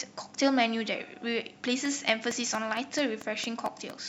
cocktail menu we places emphasis on lighter refreshing cocktails